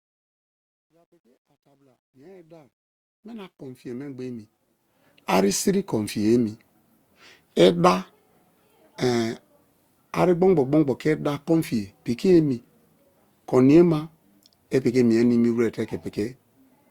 japu piki atabila mie idari mina konfiye mengba emi, ari siri, kon fiye emi, idari ari gbon gbon ke idari konfiye piki emi koniye ma i piki mie nimi were te piki